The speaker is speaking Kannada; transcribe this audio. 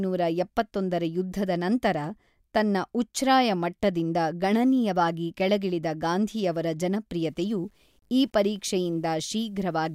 ಎಪ್ಪತ್ತೊಂದರ ಯುದ್ಧದ ನಂತರ ತನ್ನ ಉಚ್ಛ್ರಾಯ ಮಟ್ಟದಿಂದ ಗಣನೀಯವಾಗಿ ಕೆಳಗಿಳಿದ ಗಾಂಧಿಯವರ ಜನಪ್ರಿಯತೆಯು ಈ ಪರೀಕ್ಷೆಯಿಂದ ಶೀಘ್ರವಾಗಿ